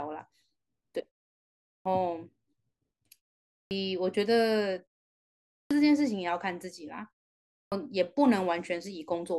啦，对，后以我觉得，我这件事情也要看自己啦，就也不能完全是以工作